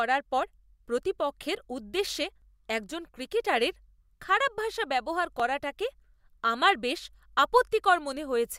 করার পর প্রতিপক্ষের উদ্দেশ্যে একজন ক্রিকেটারের খারাপ ভাষা ব্যবহার করাটাকে আমার বেশ আপত্তিকর মনে হয়েছে।